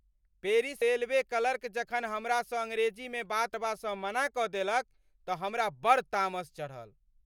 पेरिसमे railway clerk जखन हमरासँ अंग्रेजीमे बात करबासँ मना कऽ देलक तँ हमरा बड़ तामस चढ़ल।